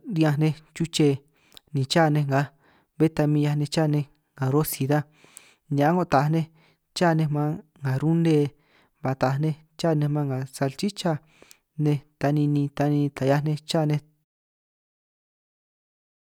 ri'ñanj nej chuche ni cha nej ngaaj bé ta min 'hiaj nej cha nej nga rosi ta, ni a'ngo taaj nej cha nej man nga rune ba taaj nej cha nej man nga salchicha nej, ta ninin ta ninin ta 'hiaj nej cha nej to man chuhua chuman' nan,